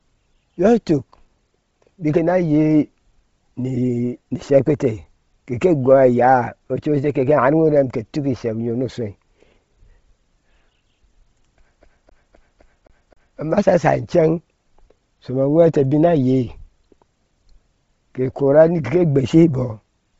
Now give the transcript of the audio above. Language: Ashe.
yɔi tuk bike na yei eshekpete teke gɔa ayáá ococek keke arŋo rɛm ke tuki sheu nyom no shoi amma shashai ceŋ shoma a wheete bik na yei te kora nike gbeshibɔ